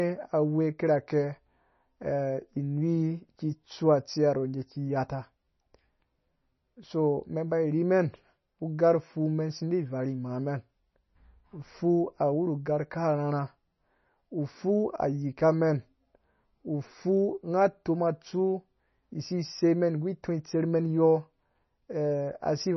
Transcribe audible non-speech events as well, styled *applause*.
awe akirake *hesitation* ki tsu atsei rha nɔ ngge ki yata. so mɛn ba rhi mɛn ugarh ufu mɛn si de varhi ma mɛn ufu uwurhu ugarh karharha ufu ayikamɛn, ufu nga toma tsu isisermen nggu itɔ itserh mɛn akɔ *hesitation* asi